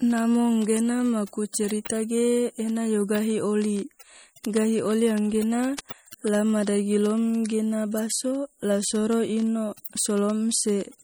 namo nggena maku cerita ge ena yo gahi oli, gahi oli anggena la ma dagilom gena baso la soro ino solom se